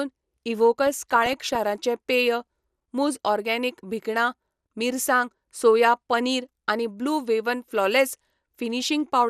evokes काळें क्षाराचें पेय, मुझ ऑर्गेनिक भिकणा मिरसांग सोया पनीर आनी Blue Heaven flawless finishing powder